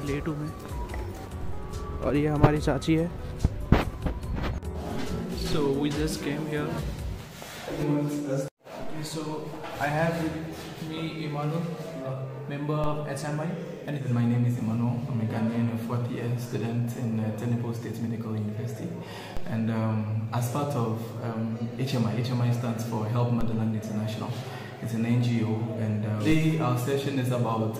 Late हूँ मैं और ये हमारी चाची है so we just came here so I have me इमानो member of S M I and my name is इमानो मैं fourth year student in Chennai state medical university and as part of um, HMI, HMI stands for Help Motherland International. It's an NGO and uh, today our session is about